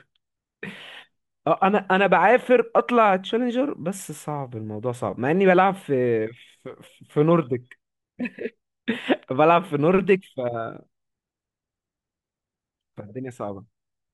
اه انا انا بعافر اطلع تشالنجر بس صعب الموضوع صعب مع اني بلعب في في, في نورديك بلعب في نورديك ف- فالدنيا صعبه